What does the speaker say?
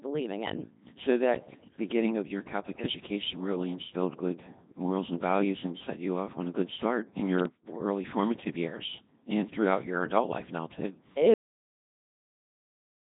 believing in. So that beginning of your Catholic education really instilled good morals and values and set you off on a good start in your early formative years and throughout your adult life now too. It, truly